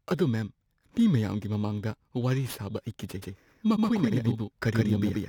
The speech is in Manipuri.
ꯑꯗꯣ ꯃꯦꯝ, ꯃꯤ ꯃꯌꯥꯝꯒꯤ ꯃꯃꯥꯡꯗ ꯋꯥꯔꯤ ꯁꯥꯕ ꯑꯩ ꯀꯤꯖꯩ꯫ ꯃꯈꯣꯏꯅ ꯑꯩꯕꯨ ꯀꯔꯦꯝꯅꯕ ꯌꯥꯏ꯫